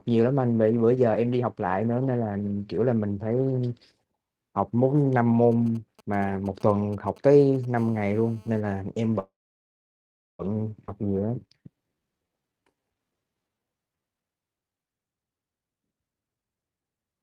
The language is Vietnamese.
nhiều lắm anh vì bữa giờ em đi học lại nữa nên là kiểu là mình phải học muốn 5 môn mà một tuần học tới 5 ngày luôn nên là em bận học nhiều lắm.